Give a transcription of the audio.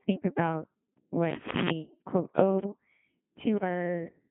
think about what we quote owe to our